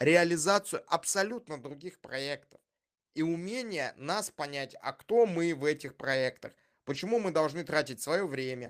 реализацию абсолютно других проектов. И умение нас понять, а кто мы в этих проектах, почему мы должны тратить свое время,